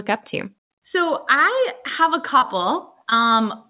look up to? So, I have a couple. Um,